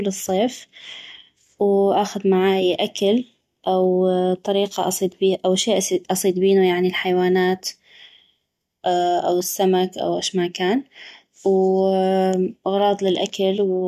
وللصيف واخذ معاي أكل او طريقة اصيد بيها او شي اصيد بينو يعني الحيوانات اوالسمك او اش ما كان وغراض للأكل و